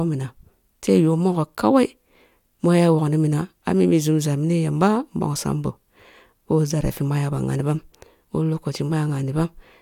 minam sai yo kawal ya wog minam am, nzunza mu ya wogni minam amimi nzumza mini yamba nbong sam boh who zarafi mu aga ngha ni bam who lokochi mu aya ngha ni bam